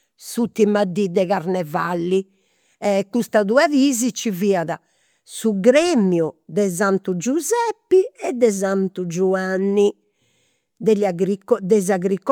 S'urtima dì de carnevali. Custas duas dis nci fiat su gremiu de santu Giuseppi e de santu Giuanni, degli agri de is